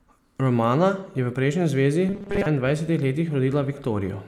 Romana je v prejšnji zvezi pri enaindvajsetih letih rodila Viktorijo.